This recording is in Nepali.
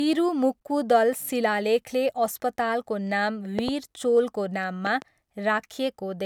तिरुमुक्कुदल शिलालेखले अस्पतालको नाम वीर चोलको नाममा राखिएको